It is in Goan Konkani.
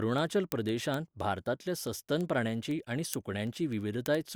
अरुणाचल प्रदेशांत भारतांतल्या सस्तन प्राण्यांची आनी सुकण्यांची विविधताय